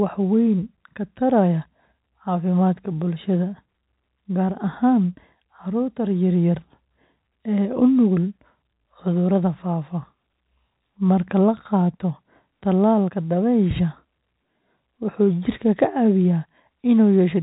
wax weyn ka taraya caafimaadka bulshada, gaar ahaan carruurta yaryar ee u nugul cudurrada faafa. Marka la qaato tallalka dabaysha, wuxuu jidhka ka caawiyaa in uu yeesho